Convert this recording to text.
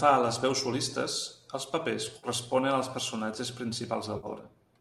fa a les veus solistes, els papers corresponen als personatges principals de l'obra.